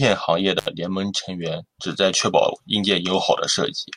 片行业的联盟成员旨在确保硬件友好的设计。